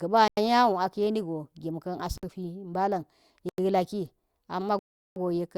ga̱ɓa̱ yawu a ka̱ yemi go gem ka̱n a sa hwu mba̱la̱n yek laki am ma go ye